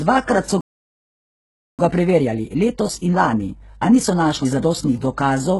Dvakrat so ga preverjali, letos in lani, a niso našli zadostnih dokazov